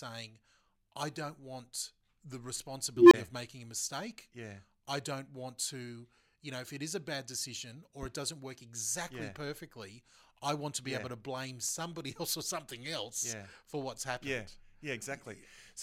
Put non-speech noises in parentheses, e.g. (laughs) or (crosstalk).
saying, I don't want the responsibility of making a mistake. I don't want to you know, if it is a bad decision or it doesn't work exactly yeah. perfectly, I want to be yeah. able to blame somebody (laughs) else or something else yeah. for what's happened. Yeah, yeah, exactly.